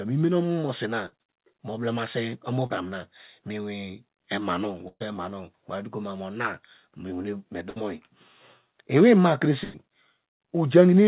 mimene omomosina moblemasi omo vram na miwin uto ema nu modokuma mu ona midom ojahinen